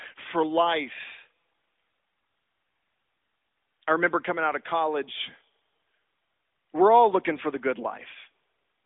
for life. I remember coming out of college, we're all looking for the good life.